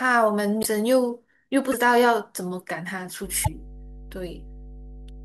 怕。我们生又又不道要怎么赶它出去，对，